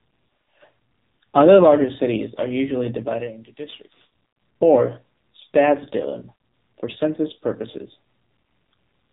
Other large cites are usually divided into districts, or stadsdelen, for census purposes.